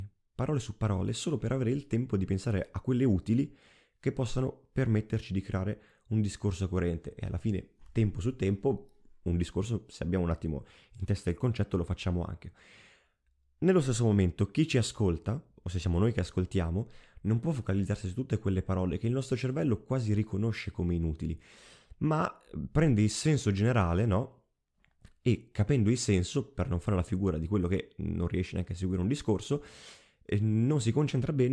parole su parole, solo per avere il tempo di pensare a quelle utili che possano permetterci di creare un discorso coerente e alla fine tempo su tempo un discorso, se abbiamo un attimo in testa il concetto, lo facciamo anche. Nello stesso momento, chi ci ascolta, o se siamo noi che ascoltiamo, non può focalizzarsi su tutte quelle parole che il nostro cervello quasi riconosce come inutili, ma prende il senso generale, no? E capendo il senso, per non fare la figura di quello che non riesce neanche a seguire un discorso, eh, non si concentra bene,